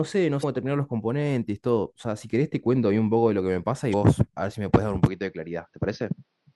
sé, no determinar los componentes, todo. O sea, si querés te cuento ahí un poco de lo que me pasa y vos a ver si me puedes dar un poquito de claridad, ¿te parece?